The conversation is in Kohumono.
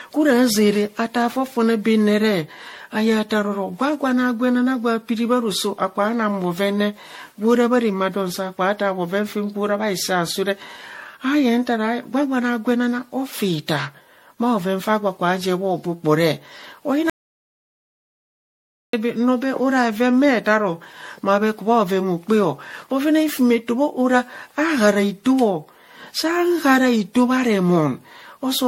kura zaara ataa fofone baa ne re, ayaa taa raroi gura raa hisee asuu re aayeng tara gwa gwane agwagwanne agwenana ofi taa bha oven faa aguro akuba jer bhobu kpo re, uyina baam noo bee ara bheve bee tharao ma bhe ku bha oven hokpạạ o, bhoven a yumeto araa aharaito o, saa hara ito bha remon oso